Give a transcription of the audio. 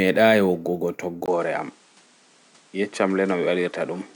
meɗai woggu go toggore am yeccam le no ɓe waɗirta ɗum